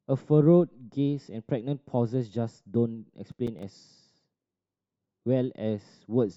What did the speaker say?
a furrowed gaze and pregnant pause just don't explain as well as words